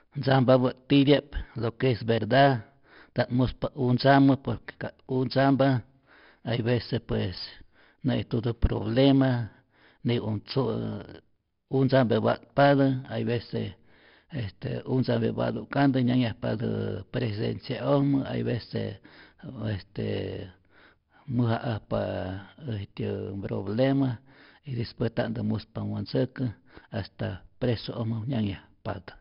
ntzampapä't titya'p lo que es verda, nta't muspa untzamä por que ka't untzampa hay vece pues nä'ijtutä problema, ni un tzuä, untzame mpa'tpatä, hay vece este untzame pa'tu'kantä nyayajpatä presidencia'ojmä, hay vece este mäja'ajpa äjtyä mproblema, y despues nta'tä muspa wäntzäkä, hasta presu'ojmä nyanyajpatät.